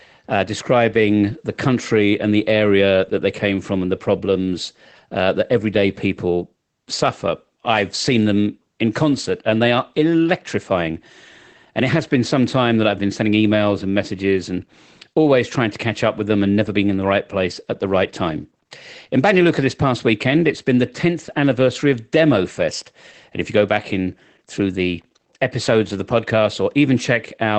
uh, describing the country and the area that they came from and the problems uh, that everyday people suffer. I've seen them in concert and they are electrifying. And it has been some time that I've been sending emails and messages and always trying to catch up with them and never being in the right place at the right time. In Banja this past weekend, it's been the 10th anniversary of Demo Fest. And if you go back in through the episodes of the podcast or even check